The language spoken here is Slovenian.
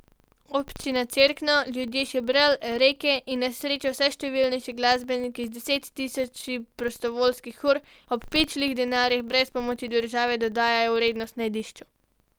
Občina Cerkno, ljudje Šebrelj, Reke in na srečo vse številnejši glasbeniki z deset tisoči prostovoljskih ur ob pičlih denarjih, brez pomoči države, dodajajo vrednost najdišču.